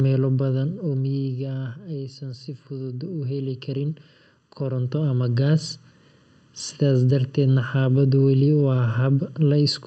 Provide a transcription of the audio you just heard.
meelo badan oo miyiga ah aysan si fudud u heli karin koronto ama gaas, sidaas darteedna xaabadu weli waa hab la